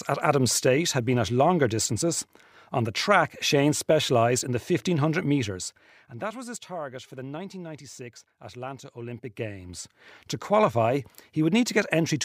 at Adams State had been at longer distances, on the track, Shane specialised in the 1500 metres, and that was his target for the 1996 Atlanta Olympic Games. To qualify, he would need to get entry